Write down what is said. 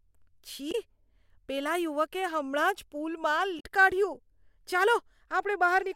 છી! પેલા યુવકે હમણાં જ પૂલમાં લીંટ કાઢ્યું. ચાલો આપણે બહાર